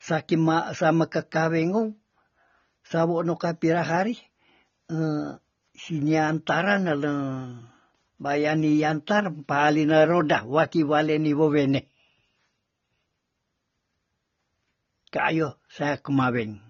saki ma same kekaweng ngou sawo no kapirahari sini antarang nele bayani yantar paline roda waki waleni wewene, kayo sea kumaweng.